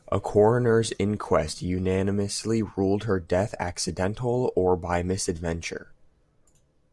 A coroner's inquest unanimously ruled her death accidental or by misadventure.